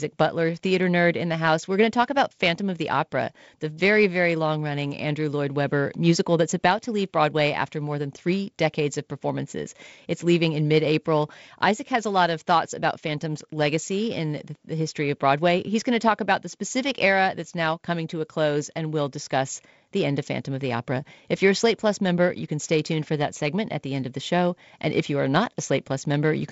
Butler, theater nerd in the house. We're going to talk about Phantom of the Opera, the very, very long running Andrew Lloyd Webber musical that's about to leave Broadway after more than three decades of performances. It's leaving in mid April. Isaac has a lot of thoughts about Phantom's legacy in the history of Broadway. He's going to talk about the specific era that's now coming to a close, and we'll discuss the end of Phantom of the Opera. If you're a Slate Plus member, you can stay tuned for that segment at the end of the show. And if you are not a Slate Plus member, you